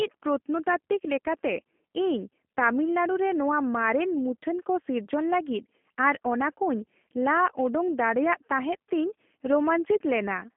ᱯᱨᱚᱛᱱᱚᱛᱟᱛᱛᱤᱠ ᱞᱮᱠᱟᱛᱮ, ᱤᱧ ᱛᱟᱢᱤᱞᱱᱟᱲᱩ ᱨᱮ ᱱᱚᱶᱟ ᱢᱟᱨᱮᱱ ᱢᱩᱴᱷᱟᱹᱱ ᱠᱚ ᱥᱤᱨᱡᱚᱱ ᱞᱟᱹᱜᱤᱫ ᱟᱨ ᱚᱱᱟ ᱠᱚᱧ ᱞᱟ ᱚᱰᱳᱠ ᱫᱟᱲᱮᱭᱟᱫ ᱛᱟᱦᱮᱫ ᱛᱮᱧ ᱨᱳᱢᱟᱧᱪᱤᱛᱚ ᱞᱮᱱᱟ ᱾